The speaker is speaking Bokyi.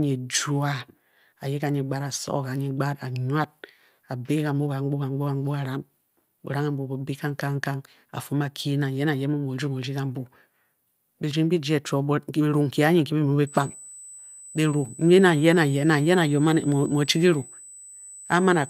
anyi e-jua a-yip ganyi gbad a-so ganyi gbad a-bii gambu, ban gbo bangbo bangbo barang, burang ambu buu bii kangkang kang a-fim a-kyi nang ye nang ye mu mu o o-rung o-rdi gambu. Birding bi jie chuoo but kini nki a anyi nki byi mun byi kpang, biru mbiji nang ye nang ye, nang ye nang ye mu o o-chi-kiru. a-man